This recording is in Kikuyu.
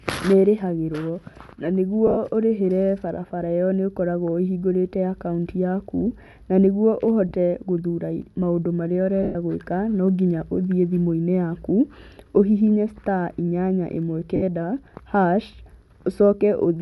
nĩĩrĩhagĩrwo na nĩguo ũrĩhĩre barabara ĩ yo nĩũkoragwo ũhingũrĩte akaunti yaku na nĩguo ũhote gũthura maũndũ marĩa ũrendeta no nginya uthiĩ thimũ-inĩ yaku ũhĩhĩnye star inyanya ĩmwe kanda hash ũcoke ũthiĩ